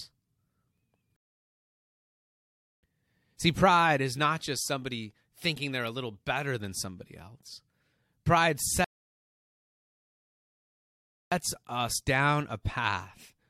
See, pride is not just somebody thinking they're a little better than somebody else. Pride sets us down a path